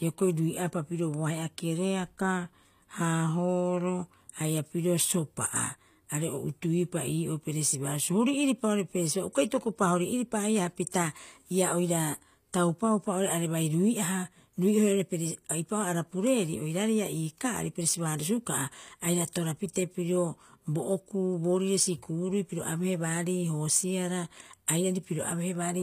Hioko'i rui'aapa pirio bo ahe'a kereaka Haahooro haia piro Sopa'a are o utuiupa ii'oo peresibaarusu hori'iripa oo'ore operesi uka itokopa hori'iripa haia hapita ia oira taupaupa oo'ore are bai rui'aha. rui'ohe oo'ore peresi eipa'oo arapureeri oiraare ii'aa ii ka'ari peresibaarusu ka'a aira torapitee pirio bo okuu boorire sikuurui piro abehe baarii Hoosira airari piro abehe baarii